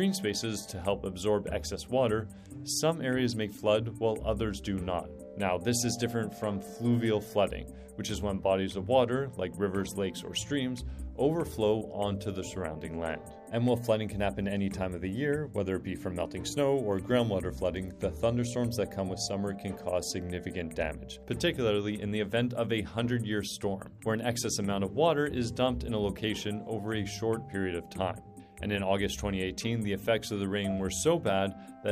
spaces to help absorb excess water, some areas may flood while others do not. Now, this is different from fluvial flooding, which is when bodies of water, like rivers, lakes, or streams, overflow onto the surrounding land. And while flooding can happen any time of the year, whether it be from melting snow or groundwater flooding, the thunderstorms that come with summer can cause significant damage, particularly in the event of a 100 year storm, where an excess amount of water is dumped in a location over a short period of time. And in August 2018, the effects of the rain were so bad